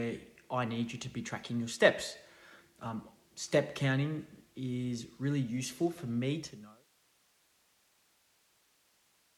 where I need you to be tracking your steps. Um, step counting is really useful for me to know how much energy you are